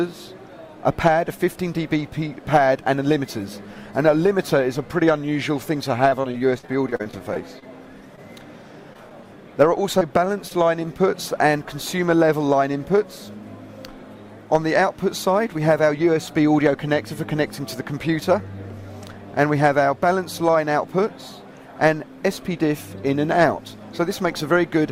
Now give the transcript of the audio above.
a pad, a 15 dB pad, and a limiters. And a limiter is a pretty unusual thing to have on a USB audio interface. There are also balanced line inputs and consumer level line inputs. On the output side, we have our USB audio connector for connecting to the computer, and we have our balanced line outputs and SPDIF in and out. So this makes a very good